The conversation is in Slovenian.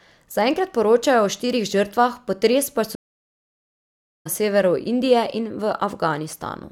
Zaenkrat poročajo o štirih žrtvah, potres pa so na severu Indije in v Afganistanu.